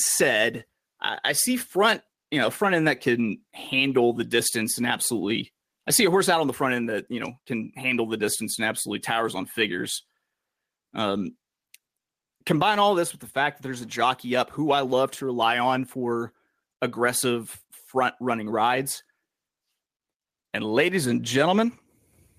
said, I, I see front, you know, front end that can handle the distance and absolutely. I see a horse out on the front end that you know can handle the distance and absolutely towers on figures. Um, combine all this with the fact that there's a jockey up who I love to rely on for aggressive front running rides. And ladies and gentlemen,